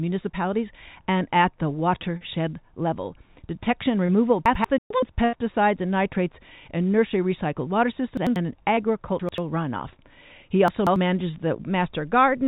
municipalities, and at the watershed level detection, removal pathogens, pesticides and nitrates, in nursery recycled water systems, and in agricultural runoff. He also manages the Master Gardener